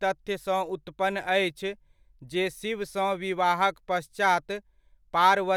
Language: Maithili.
तथ्यसँ उत्पन्न अछि जे शिवसँ विवाहक पश्चात, पार्वती